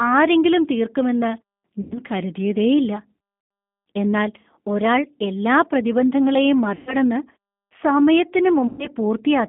ആരെങ്കിലും തീര്‍ക്കുമെന്ന് കരുതിയേയില്ല, എന്നാൽ ഒരാള്‍ എല്ലാ പ്രതിബന്ധങ്ങളെയും മറികടന്ന് സമയത്തിന് മുമ്പേ പൂർത്തിയാക്കി.